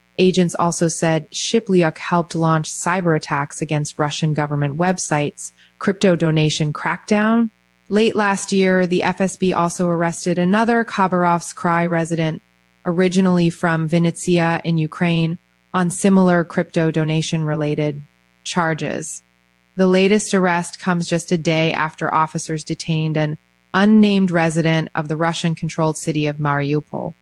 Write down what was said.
Agents also said Shiplyuk helped launch cyber attacks against Russian government websites, crypto donation crackdown. Late last year, the FSB also arrested another Khabarovsk Krai resident originally from Vinnytsia in Ukraine on similar crypto donation related charges. The latest arrest comes just a day after officers detained an unnamed resident of the Russian controlled city of Mariupol.